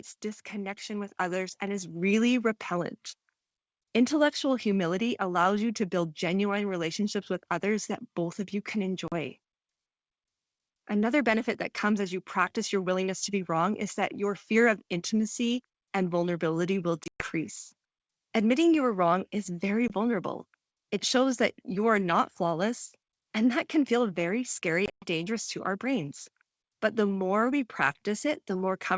disconnection with others and is really repellent. Intellectual humility allows you to build genuine relationships with others that both of you can enjoy. Another benefit that comes as you practice your willingness to be wrong is that your fear of intimacy and vulnerability will decrease. Admitting you were wrong is very vulnerable. It shows that you are not flawless, and that can feel very scary and dangerous to our brains. But the more we practice it, the more